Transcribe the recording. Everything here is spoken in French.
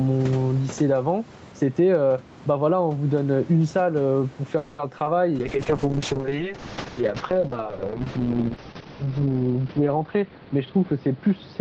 mon lycée d'avant, c'était, euh, bah voilà, on vous donne une salle euh, pour faire le travail, il y a quelqu'un pour vous surveiller, et après, bah, euh, vous, vous, vous pouvez rentrer. Mais je trouve que c'est plus, c'était